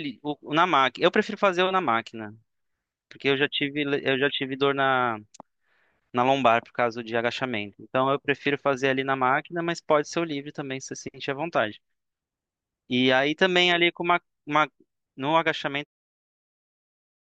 li- o, o na máquina. Eu prefiro fazer o na máquina, porque eu já tive le- eu já tive dor na na lombar por causa de agachamento. Então eu prefiro fazer ali na máquina, mas pode ser o livre também, se você sentir à vontade. E aí também ali com uma, uma- no agachamento ela passou uma carga